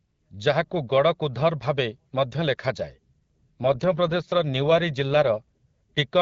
ଯାହାକୁ ଗଡ଼କୁଧର୍ ଭାବେ ମଧ୍ୟ ଲେଖାଯାଏ, ମଧ୍ୟ ପ୍ରଦେଶର ନିୱାରୀ ଜିଲ୍ଲାର